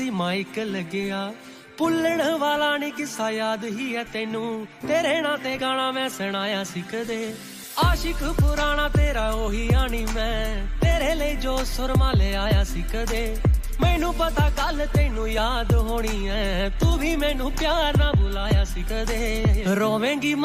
ਸੀ mic ਲੱਗਿਆ ਪੁੱਲਣ ਵਾਲਾ ਨਹੀਂ ਕਿਸਾ ਯਾਦ ਹੀ ਹੈ ਤੈਨੂੰ ਤੇਰੇ ਨਾਂ ਤੇ ਗਾਣਾ ਮੈਂ ਸੁਣਾਇਆ ਸੀ ਕਦੇ ਆਸ਼ਿਕ ਪੁਰਾਣਾ ਤੇਰਾ ਉਹੀ ਆਣੀ ਮੈਂ ਤੇਰੇ ਲਈ ਜੋ ਸੁਰਮਾ ਲੈ ਆਇਆ ਸੀ ਕਦੇ ਮੈਨੂੰ ਪਤਾ ਕੱਲ ਤੈਨੂੰ ਯਾਦ ਹੋਣੀ ਐ ਤੂੰ ਵੀ ਮੈਨੂੰ ਪਿਆਰ ਨਾਲ ਬੁਲਾਇਆ ਸੀ ਕਦੇ ਰੋਵੇਂਗੀ